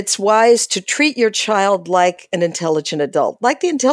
it's wise to treat your child like an intelligent adult, like the intelligent